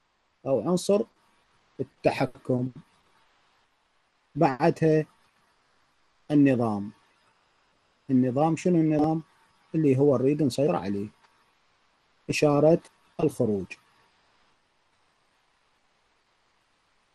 أو عنصر التحكم بعدها النظام النظام شنو النظام اللي هو نريد نسيطر عليه إشارة الخروج